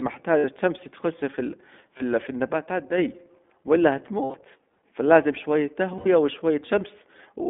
محتاجة شمس تخش في النباتات دي والا هتموت، فلازم شوية تهوية وشوية شمس